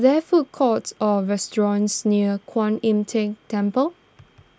there food courts or restaurants near Kuan Im Tng Temple